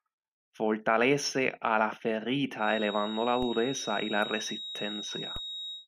Fortalece a la ferrita, elevando la dureza y la resistencia.